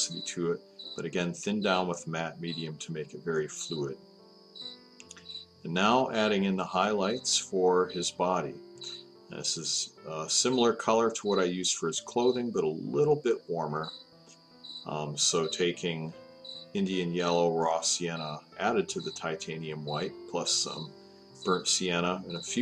to it but again thin down with matte medium to make it very fluid and now adding in the highlights for his body this is a similar color to what I used for his clothing but a little bit warmer um, so taking Indian yellow raw sienna added to the titanium white, plus some burnt sienna in a few